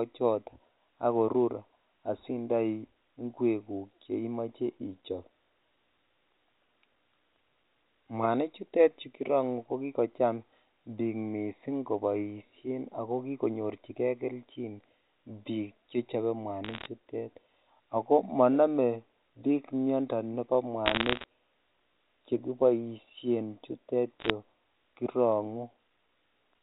kochot ak korur asindai ingogenik che Imoch ichob(puse) mwanik chutet chu kitongu ko kikocham bik missing koboishen ako kikonyorchi kri kelchin bik chebo mwani chutet ako monome bik miondoo nebo mwanik cheki oshen chutet chu kirongu.